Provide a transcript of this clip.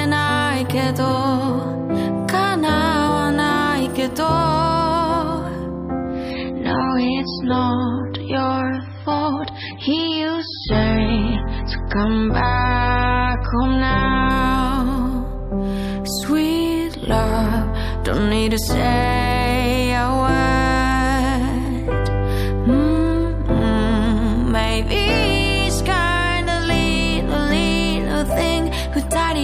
ないけど叶わないけど No it's not your fault He you say to come back home now Don't need to say a word. Mm Maybe it's kinda little, little thing. Who died